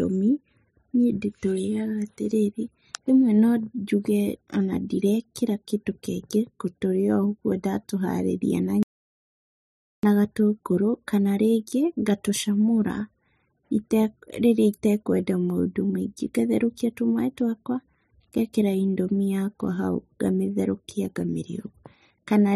Indomie niĩ ndĩtũrĩaga atĩrĩ, rĩmwe no njuge ona ndirekĩra kĩngĩ ngũtũria o ũguo ndatũharĩria na na gatũngũrũ, kana rĩngĩ ngatũcamũra rĩrĩa itekwenda maũndũ maingĩ ngatherũkia tũmaaĩ twakwa ngekĩra indomie yakwa hau ngamĩtherũkia kamĩrĩa, kana